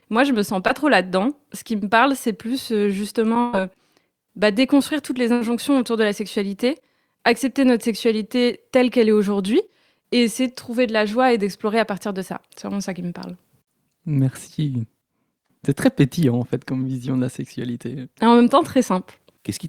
Moi, je me sens pas trop là-dedans. Ce qui me parle, c'est plus euh, justement euh, bah, déconstruire toutes les injonctions autour de la sexualité, accepter notre sexualité telle qu'elle est aujourd'hui et essayer de trouver de la joie et d'explorer à partir de ça. C'est vraiment ça qui me parle. Merci. C'est très pétillant en fait comme vision de la sexualité. Et en même temps très simple. Qu'est-ce qui